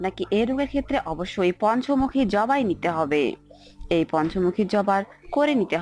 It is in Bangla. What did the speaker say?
আপনাকে এই রোগের ক্ষেত্রে অবশ্যই পঞ্চমুখী জবাই নিতে হবে এই পঞ্চমুখী জবার করে নিতে